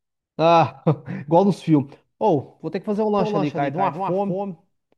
Ah, igual nos filmes. Ou, vou ter que fazer um lanche ali, cara. Deu uma fome.